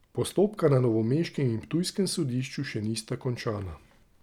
Postopka na novomeškem in ptujskem sodišču še nista končana.